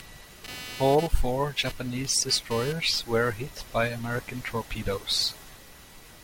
All four Japanese destroyers were hit by American torpedoes.